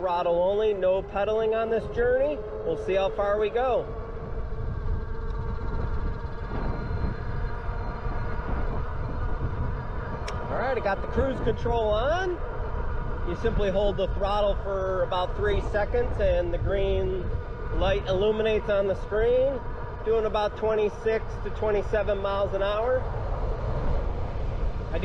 throttle only, no pedaling on this journey. We'll see how far we go. All right, I got the cruise control on. You simply hold the throttle for about three seconds and the green Light illuminates on the screen, doing about 26 to 27 miles an hour. I do